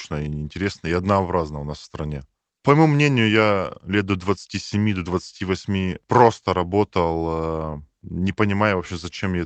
и неинтересно, и однообразно у нас в стране. По моему мнению, я лет до 27, до 28 просто работал, э, не понимая вообще, зачем я